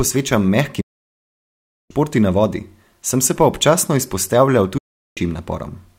posvečam mehkim športi na vodi, sem se pa občasno izpostavljal večjim naporom.